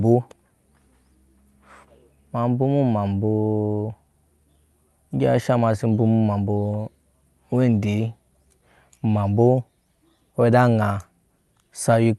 ma bwoma mabwoo egya shaŋ mase bwomo mabwoo we de mabwo wede bwomo mabwoo we de mabwo we de aŋa sa yiko